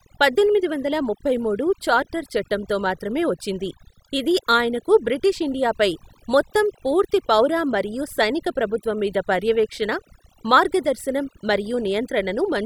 పద్దెనిమిది వందల ముప్పై మూడు చార్టర్ చట్టంతో మాత్రమే వచ్చింది, ఇది ఆయనకు బ్రిటీష్ ఇండియాపై మొత్తం పూర్తి పౌర మరియు సైనిక ప్రభుత్వం మీద పర్యవేక్షణ, మార్గదర్శనం మరియు నియంత్రణను